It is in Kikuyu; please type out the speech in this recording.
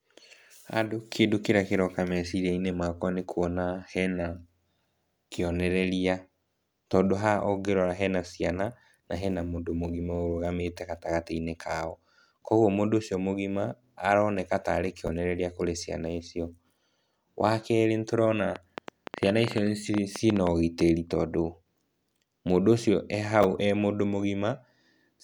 Haha kĩndũ kĩrĩa kĩroka meciria-inĩ makwa nĩ kuona hena kĩonereria, tondũ haha ũngĩrora hena ciana na hena mũndũ mũgima ũrũgamĩte gatagatĩ-inĩ kao. Koguo mũndũ ũcio mũgima aroneka ta arĩ kĩonereria kũrĩ ciana icio. Wa kerĩ, nĩtũrona ciana icio ciĩna ũgitĩri, tondũ mũndũ ũcio e hau e mũndũ mũgima